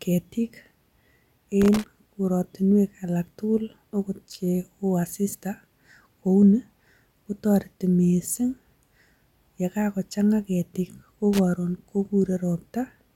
ketik en kortinwek alak tugul agot cheo asista kou nii kotoreti mising ye kagochang'a ketik ko koron kogure ropta.